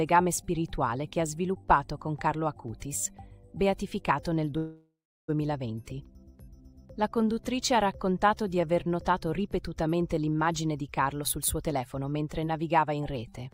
legame spirituale che ha sviluppato con Carlo Acutis, beatificato nel 2020. La conduttrice ha raccontato di aver notato ripetutamente l'immagine di Carlo sul suo telefono mentre navigava in rete